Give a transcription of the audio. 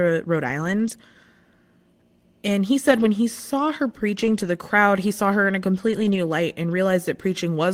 to Rhode Island. And he said when he saw her preaching to the crowd, he saw her in a completely new light and realized that preaching was